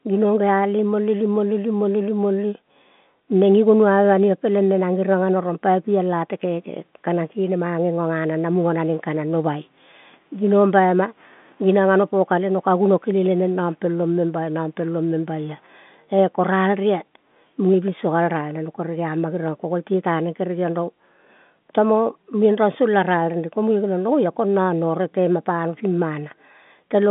Ginong gea al li mole, li mole, li mole, li mole. Neng ngi gonuave banima peleng nenang geriong ano rong pai pial ate kekei a kanang kenema ngenga nganang na munga naneng kanang no bai. Ginong baima. Geniong ano po kale no ka gunokele leneng nampelong meng bai, nampelong meng baia. E-ko ralrea. Munge binso gal ral nano kere geama geriong ko golte taneng kere geong rong tomo mendrong song la ral renre ko munge geniong rong oia tema pano pimana. Te